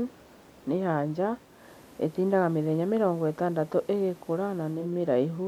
- nĩ ya nja, ĩtindaga mĩthenya mĩrongo ĩtandatũ ĩgĩkũra na nĩ mĩraihu